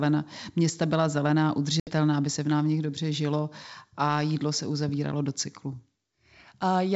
zelena, města byla zelená, udržitelná, aby se v nám v nich dobře žilo a jídlo se uzavíralo do cyklu. Já